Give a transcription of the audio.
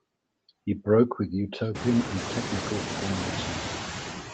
He broke with utopian and technical formalism.